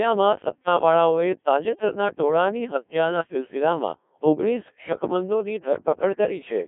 કેન્યામાં સત્તાવાળાઓએ તાજેતરના ટોળાની હત્યાના સિલસિલામાં ઓગણીસ શકમંદોની ધરપકડ કરી છે.